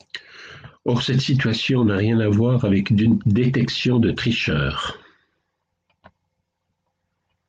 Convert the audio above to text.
Or cette situation n'a rien à voir avec une détection de tricheur.